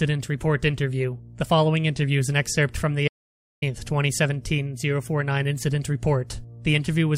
incident report interview. The following interview is an excerpt from the 2017 049 incident report. The interview was